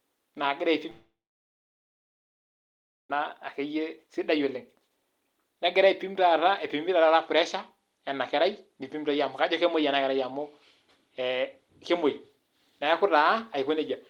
naa kegira aipin ena sidai oleng, negira aipim taata egira aipim pressure ena kerai neipim doi taata amu kemoi naaku taa aoki nejia